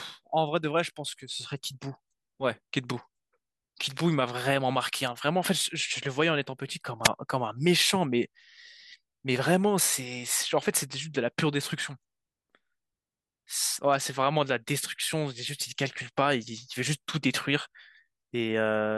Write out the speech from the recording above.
en vrai de vrai, je pense que ce serait Kid Boo. Ouais, Kid Boo. Kid Boo, il m'a vraiment marqué. hein. Vraiment, en fait, je, je le voyais en étant petit comme un, comme un méchant, mais, mais vraiment, c'est, c'est- en fait, c'était juste de la pure destruction. C'est- Ouais, c'est vraiment de la destruction. C'est juste, il calcule pas, il, il veut juste tout détruire. Et euh,